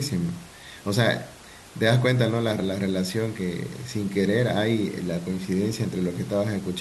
O sea, te das cuenta, ¿no? La, la relación que sin querer hay la coincidencia entre lo que estabas